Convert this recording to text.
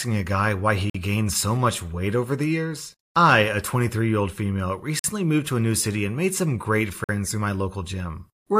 a guy why he gained so much weight over the years? I, a 23 year old female, recently moved to a new city and made some great friends through my local gym. We're